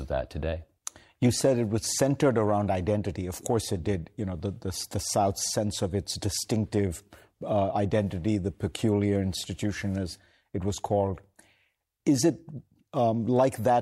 of that today. You said it was centered around identity. Of course, it did. You know, the, the, the South's sense of its distinctive uh, identity, the peculiar institution, as it was called. Is it um, like that